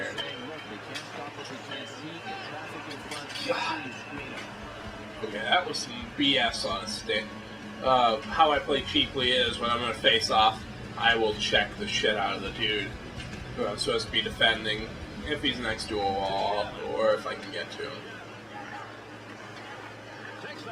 Okay, that was some BS on a stick. Uh, how I play cheaply is when I'm gonna face off, I will check the shit out of the dude who I'm supposed to be defending if he's next to a wall or if I can get to him.